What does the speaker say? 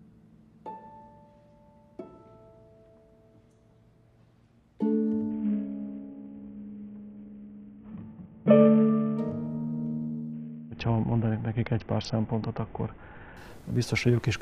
hogyha mondanék nekik egy pár szempontot, akkor biztos, hogy ők is